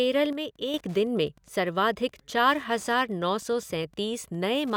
केरल में एक दिन में सर्वाधिक चार हज़ार नौ सौ सैंतीस नए